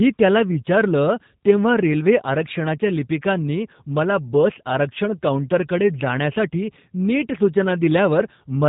मी त्याला विचारलं तेव्हा रेल्वे आरक्षणाच्या लिपिकांनी मला बस आरक्षण काऊंटरकडे जाण्यासाठी नीट सूचना दिल्यावर